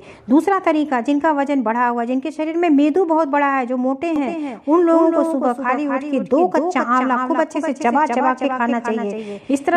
दूसरा तरीका जिनका वजन बढ़ा हुआ जिनके शरीर में मेदू बहुत बड़ा है जो मोटे हैं उन लोगों को सुबह खाली उठ के दो कच्चा आंवला खूब अच्छे से चबा चबा के खाना चाहिए इस तरह